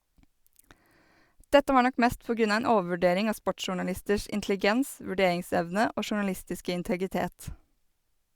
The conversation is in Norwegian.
Dette var nok mest på grunn av en overvurdering av sportsjournalisters intelligens, vurderingsevne og journalistiske integritet.